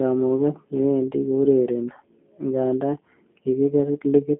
kamuget ye wendi kourereni nganda kikiker ligit.